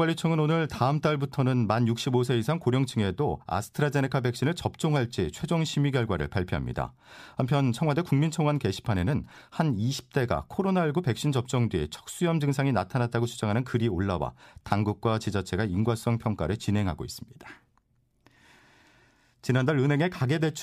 질병관리청은 오늘 다음 달부터는 만 65세 이상 고령층에도 아스트라제네카 백신을 접종할지 최종 심의 결과를 발표합니다. 한편 청와대 국민청원 게시판에는 한 20대가 코로나19 백신 접종 뒤에 척수염 증상이 나타났다고 주장하는 글이 올라와 당국과 지자체가 인과성 평가를 진행하고 있습니다. 지난달 은행의 가계대출